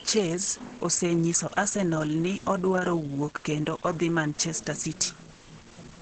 Sanchez osenyiso Arsenal ni odwar wuok kendo odhi Manchester City.